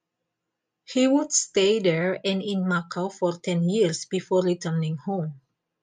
He would stay there and in Macau for ten years before returning home.